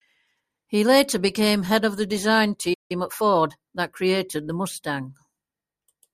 He later became head of the design team at Ford that created the Mustang.